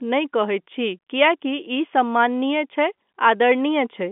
नहि कहैत छी किएकी ई सम्माननीय छै, आदरणीय छै।